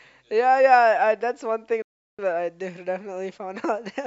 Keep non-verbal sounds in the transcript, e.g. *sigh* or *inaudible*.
ya ya I that's one thing I definitely found out *laughs* ya